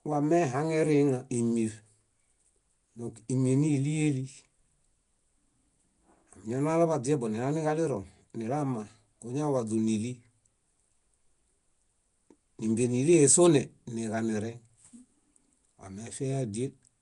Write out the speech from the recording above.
wamehaŋeriŋa ímieṗ. Dõk ímienilieli. Añanalo baźiebo nilaniġalirõ, nilamma, kuñawaźu níli, nímbenilihesone, niġanireŋ. Wamefiaya díe.